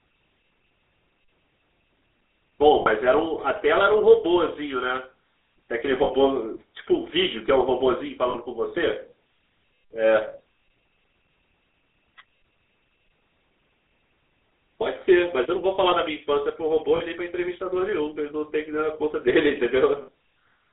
Bom, mas era um, a tela era um robôzinho, né? Daquele robô, tipo um vídeo que é um robôzinho falando com você. é, Pode ser, mas eu não vou falar da minha infância pro robô e nem pra entrevistador nenhum, que ele não tem que dar conta dele, entendeu?